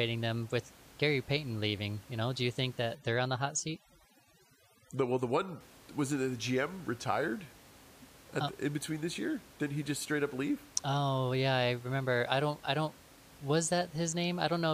trading them with Gary Payton leaving, you know, do you think that they're on the hot seat? The well, the one was it the GM retired uh, in between this year? Did he just straight up leave? Oh yeah, I remember. I don't. I don't. Was that his name? I don't know